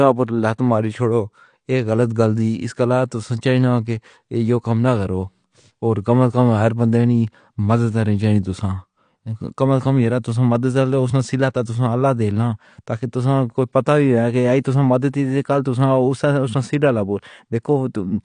پر لاتماری چھوڑو۔ یے غلط گلی اس کے علاوہ تو یہ کمَل کرو اور کم کم ہر بندے نے مدد۔ کم کم ہے تو مدد اسے تو اللہ دے تاکہ تو کوئی پتا بھی نہیں کہ آئی مدد۔ کل تو سیریلہ بول دیکھو تو۔